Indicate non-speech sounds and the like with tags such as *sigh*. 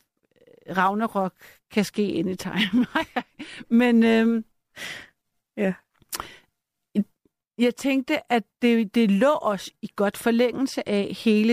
Ragnarok kan ske anytime. *laughs* Men øh, ja. Jeg tænkte, at det, det lå os i godt forlængelse af hele